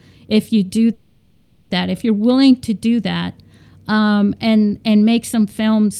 if you do that if you're willing to do that um, and and make some films